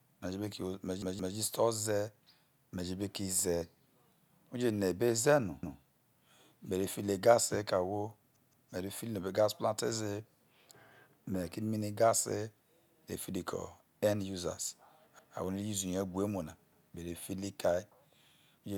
me jo obo eki mejo isito ze me jo obo eki ze u je no ebe ze no me re fili no obo egab plant ze, me ko mini gase me fili ko end users ahwo no a re yuzu ye gremu na me re fi li kai, oje